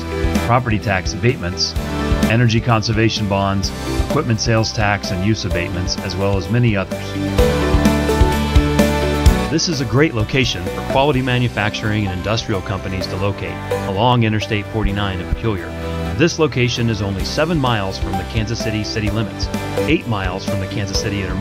property tax abatements, energy conservation bonds, equipment sales tax and use abatements, as well as many others. This is a great location for quality manufacturing and industrial companies to locate along Interstate 49 in Peculiar. This location is only 7 miles from the Kansas City city limits, 8 miles from the Kansas City